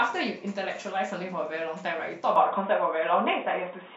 after you intellectualise something for a very long time right you talk about the concept for very long then it's like you have to